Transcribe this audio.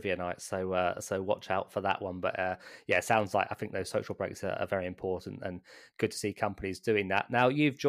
night, so uh, so watch out for that one. But uh, yeah, sounds like I think those social breaks are, are, very important, and good to see companies doing that. Now you've